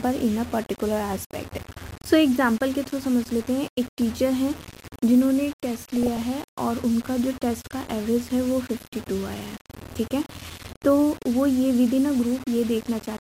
in a particular aspect so example के through समझ लेते हैं एक टीचर हैं जिन्होंने एक टेस्ट लिया है और उनका जो टेस्ट का एवरेज है वो फिफ्टी टू आया है ठीक है तो वो ये विद इन अ ग्रुप ये देखना चाहती